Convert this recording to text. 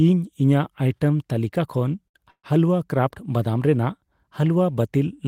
ᱤᱧ ᱤᱧᱟᱜ ᱟᱭᱴᱮᱢ ᱛᱟᱹᱞᱤᱠᱟ ᱠᱷᱚᱱ ᱦᱟᱞᱣᱟ ᱠᱨᱟᱯᱷᱴ ᱵᱟᱫᱟᱢ ᱨᱮᱱᱟᱜ ᱦᱟᱞᱩᱣᱟ ᱵᱟᱹᱛᱤᱞ